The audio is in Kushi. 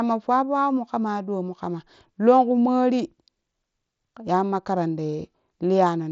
yamma fuuwa for aumu kama aɗomu kama lonku mori yan makaranda ye liyano